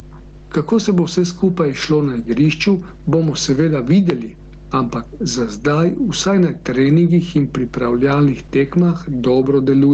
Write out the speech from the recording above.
Kako se bo vse skupaj izšlo na igrišču, bomo seveda videli, ampak za zdaj vsaj na treningih in pripravljalnih tekmah dobro